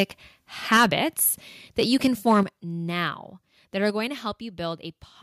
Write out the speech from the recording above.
habits that you can form now that are going to help you build a